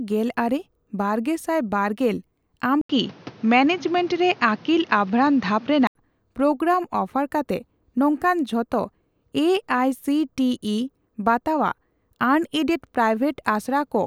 ᱜᱮᱞᱟᱨᱮᱼ ᱵᱟᱨᱜᱮᱥᱟᱭ ᱵᱟᱨᱜᱮᱞ ᱟᱢᱠᱤ ᱢᱮᱱᱮᱡᱢᱮᱱᱴ ᱨᱮ ᱟᱹᱠᱤᱞ ᱟᱵᱷᱨᱟᱱ ᱫᱷᱟᱯ ᱨᱮᱱᱟᱜ ᱯᱨᱳᱜᱨᱟᱢ ᱚᱯᱷᱟᱨ ᱠᱟᱛᱮ ᱱᱚᱝᱠᱟᱱ ᱡᱷᱚᱛᱚ A I C T E ᱵᱟᱛᱟᱣᱟᱜ ᱟᱱᱮᱰᱮᱰᱼᱯᱨᱟᱭᱶᱮᱴ ᱟᱥᱲᱟᱠᱩ